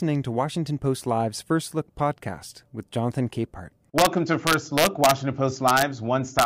listening to Washington Post Live's First Look podcast with Jonathan Capehart. Welcome to First Look, Washington Post Live's one stop